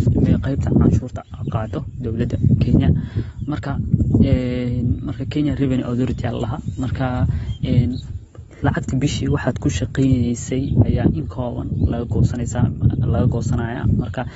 qeebta cashurta qaato dalka kenya, lacagti bishi ayaa in kooban laga goynaya, marka